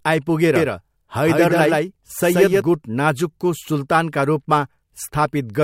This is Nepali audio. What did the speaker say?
आइपुगेर, हैदरलाई सय्यद गुट नाजुकको सुल्तानका रूपमा स्थापित